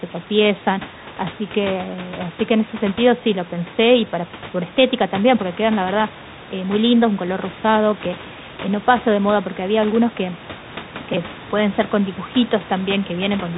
tropiezan, así que, así que en ese sentido sí lo pensé y para, por estética también, porque quedan la verdad eh, muy lindos, un color rosado que eh, no pasa de moda porque había algunos que, que t- pueden ser con dibujitos también, que vienen con